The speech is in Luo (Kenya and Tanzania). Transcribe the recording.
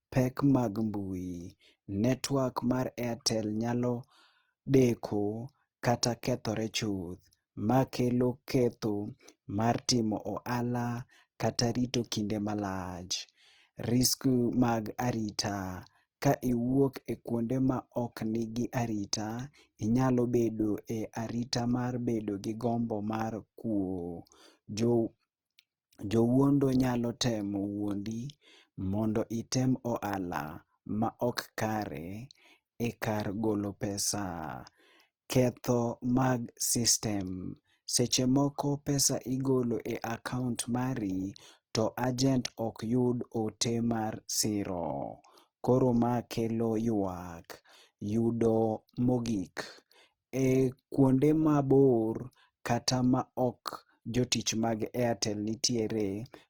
Pek mag mbui. Network mar Airtel nyalo deko kata kethore chuth. Ma kelo ketho mar timo ohala kata rito kinde malach. Risk mag arita. Ka iwuok e kuonde ma ok nigi arita, inyalo bedo e arita mar bedo gi gombo mar kwo. Jo wuondo nyalo temo wuondi mondo item ohala ma ok kare e kar golo pesa. Ketho mag system. Seche moko pesa igolo e akaont mari to agent okyud ote mar siro. Koro ma kelo yuak. Yudo mogik. E kuonde mabor kata ma ok jotich mag airtel nitiere